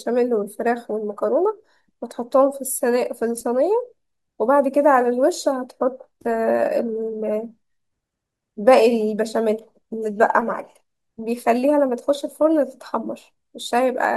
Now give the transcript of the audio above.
البشاميل والفراخ والمكرونة وتحطهم في الصينية في الصينية وبعد كده على الوش هتحط باقي البشاميل اللي اتبقى معاك بيخليها لما تخش الفرن تتحمر مش هيبقى